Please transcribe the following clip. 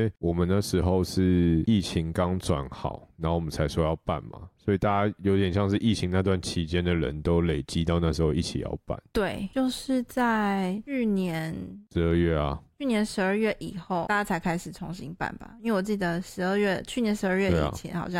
为我们那时候是疫情刚转好，然后我们才说要办嘛。所以大家有点像是疫情那段期间的人都累积到那时候一起要办，对，就是在去年十二月啊，去年十二月以后大家才开始重新办吧？因为我记得十二月，去年十二月以前好